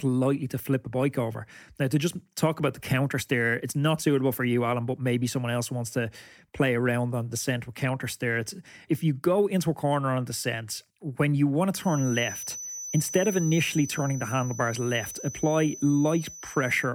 likely to flip a bike over. Now, to just talk about the counter steer, it's not suitable for you, Alan, but maybe someone else wants to play around on descent with counter steer. It's, if you go into a corner on descent, when you want to turn left, Instead of initially turning the handlebars left, apply light pressure